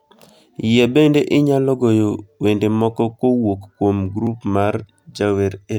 Yie bende inyalo goyo wende moko kowuok kuom grup mar jawer